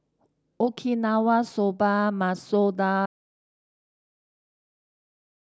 Okinawa Soba Masoor Dal